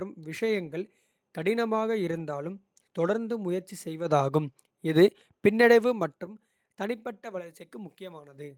விஷயங்கள் கடினமாக இருந்தாலும் தொடர்ந்து முயற்சி. செய்வதாகும், இது பின்னடைவு மற்றும் தனிப்பட்ட. வளர்ச்சிக்கு முக்கியமானது.